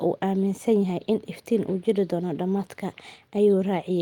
uu aaminsan yahay in iftiin uu jiri doono dhamaadka, ayuu raaciyay